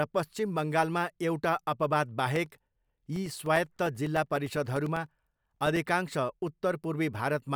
र पश्चिम बङ्गालमा एउटा अपवाद बाहेक यी स्वायत्त जिल्ला परिषद्हरूमा अधिकांश उत्तर पूर्वी भारतमा